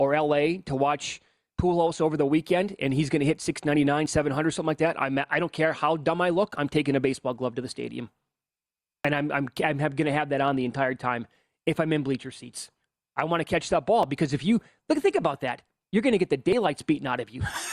or LA to watch Pujols over the weekend and he's going to hit 699, 700, something like that, I'm, I don't care how dumb I look, I'm taking a baseball glove to the stadium. And I'm, I'm, I'm going to have that on the entire time if I'm in bleacher seats. I want to catch that ball because if you look, think about that, you're going to get the daylights beaten out of you.